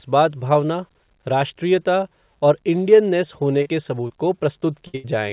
जज़्बात भावना, राष्ट्रीयता, और इंडियननेस होने के सबूत को प्रस्तुत किए जाएं